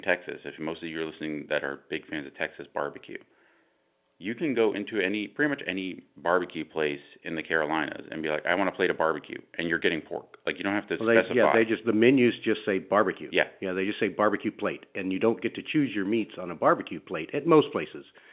Texas. If most of you are listening that are big fans of Texas barbecue, you can go into any pretty much any barbecue place in the Carolinas and be like, I want to plate a barbecue, and you're getting pork. Like you don't have to well, they, specify. Yeah, they just the menus just say barbecue. Yeah, yeah, they just say barbecue plate, and you don't get to choose your meats on a barbecue plate at most places.